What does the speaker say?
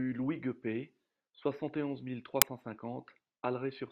rue Louis Guepey, soixante et onze mille trois cent cinquante Allerey-sur-Saône